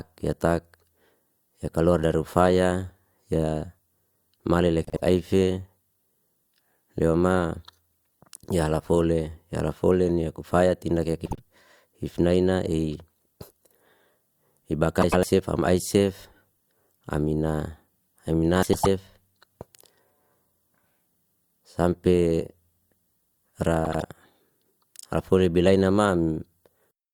yaka luar dar ufaya, ya mali ef- ef aife, lemewah ya alafole, ya alafoleni yak ufaya dindak if- ifnaina'i ibakalai sef, am aisef amina, aminasef sampe ra fole bilay namam.